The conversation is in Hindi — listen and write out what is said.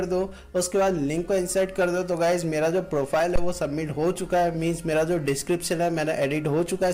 दो उसके बाद लिंक को इंसर्ट कर दो तो गाइज मेरा जो प्रोफाइल है वो सबमिट हो चुका है है मीन्स मेरा जो डिस्क्रिप्शन है मेरा एडिट हो चुका है